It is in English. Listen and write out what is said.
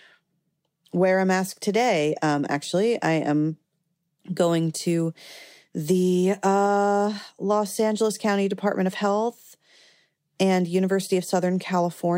wear a mask today. Um, actually, I am going to the uh, Los Angeles County Department of Health and University of Southern California